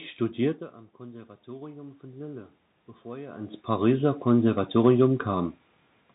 studierte am Konservatorium von Lille, bevor er ans Pariser Konservatorium kam.